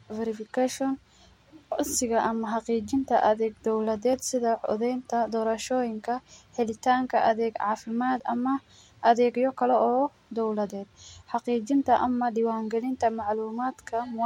verification ,codsiga ama xaqiijinta adeeg dowladeed ,sida codeynta doorashooyinka ,helitaanka adeeg cafimaad ama adeegyo kale oo dowladeed ,xaqiijinta ama diiwaan galinta macluumaadka